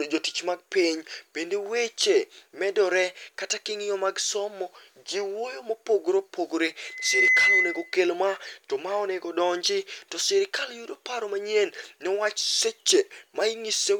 jotich mag piny, bende weche medore. Kata king'io mag somo jii wuoyo mopogore oopogore. Sirikal onegokel ma, to ma onego donji, to sirkal yudo paro manyien, newach seche maing'ise